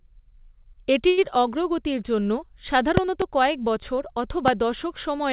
এটির অগ্রগতির জন্য সাধারণত কয়েক বছর অথবা দশক সময়